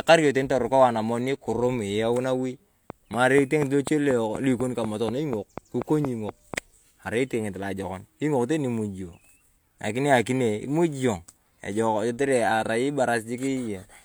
isakari yong teni torukau anamoni kirum you nawi. Maree etieng’it loche lo ikoni kama to kona ing’ok. kikony ing’ok, arai etieng’it luajokori. Ing’ok teni nyimuji yong lakinia akinee imuji yong ejok kotere arai ibarasil jikii.